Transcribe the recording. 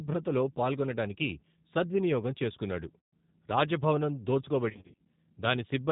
శుభ్రతలో పాల్గొనడానికి సద్వినియోగం చేసుకున్నాడు. రాజ భవనం దోచుకో బడింది, దాని